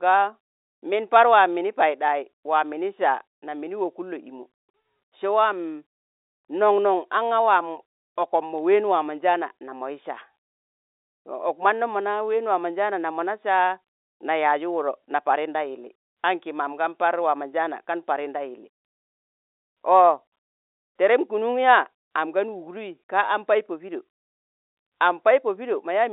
ka mini Par waam mini Paiɗai, waam mini sạa nam mini wokun lo̱o imu se waam noṇ-noṇ aṇga waam ọkọm mọ ween waamọjaana nam mọyi sạa, ọk mannoọm mọ na ween wanmọnjaana nam mọna sạa, na yaaji wụdọ na Pari da yili aṇki mam gan par waa mọ njaana kan parin da yili. ọ tẹrẹm kunuṇ yaa, am gan wugduyi,, ka am pai pọ pido, am pai pọ pido mọ yaa